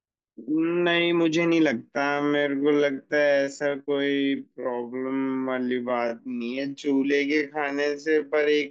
नहीं मुझे नहीं लगता मेरे को लगता है ऐसा कोई प्रॉब्लम वाली बात नहीं है चूल्हे के खाने से पर एक